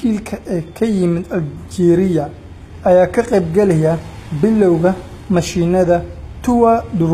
ee ka yimid Aljeeriya ayaa ka qeyb galaya bilowga mashiinada Tour du